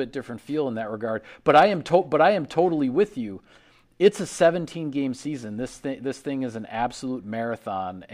bit different feel in that regard. But I am to- but I am totally with you it's a 17 game season. This thing, this thing is an absolute marathon.